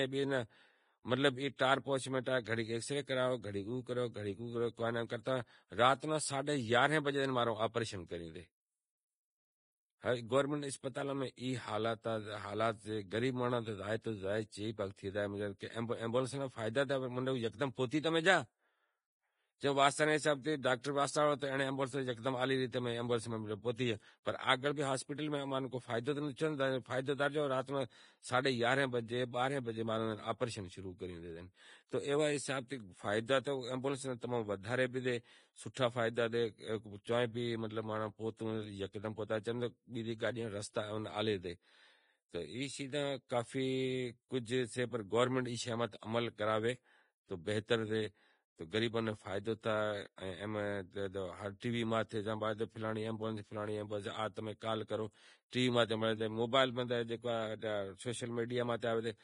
ایوی ٹارپوش میں بیٹھا ریا کہ ایکس رے کرائو گھڑی او کرائو ایم کرتا کرتا رات نو ساڈھے یارہیں وجے ماں رو آپریشن کریو سے۔ گورمینٹ نی اسپتالاں میں ای حالت سے۔ بھل کراوے تو بہتر سے کو غریباں ناں فائدو تھے ہاز تمیں کال کرو ٹیہہ منٹ ماتھے ایمبولینس پوجے زائے موبائیل ماتھے جوکا سوشل میڈیا متھے آوے